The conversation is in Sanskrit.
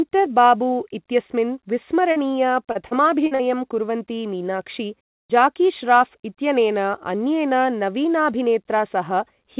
पैंटर् बाबू इत्यस्मिन् विस्मरणीय प्रथमाभिनयं कुर्वन्ती मीनाक्षी, जाकि श्राऴ् इत्यनेन अन्येन नवीनाभिनेत्रा सह